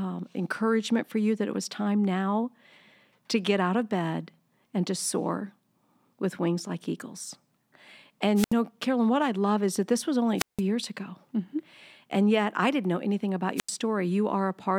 um, encouragement for you that it was time now to get out of bed and to soar with wings like eagles. And know, Carolyn, what I love is that this was only years ago. Mm-hmm. And yet, I didn't know anything about story. You are a part